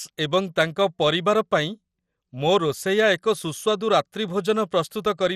ଏବଂ ତାଙ୍କ ପରିବାର ପାଇଁ ମୋ ରୋଷେୟା ଏକ ସୁସ୍ୱାଦୁ ରାତ୍ରିଭୋଜନ ପ୍ରସ୍ତୁତ